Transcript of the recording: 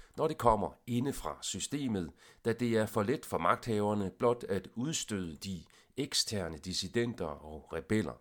når det kommer inde fra systemet, da det er for let for magthaverne blot at udstøde de eksterne dissidenter og rebeller.